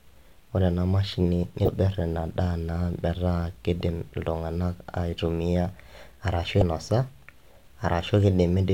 ore enamashini nitobir ina daa naa metaa kidim iltung'anak aitumia arashu ainosa, arashu idimi